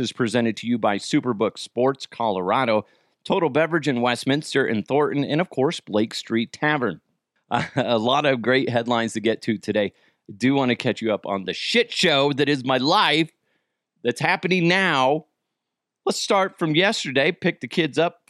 is presented to you by Superbook Sports Colorado, Total Beverage in Westminster and Thornton, and of course, Blake Street Tavern. Uh, a lot of great headlines to get to today. I do want to catch you up on the shit show that is my life that's happening now. Let's start from yesterday. Pick the kids up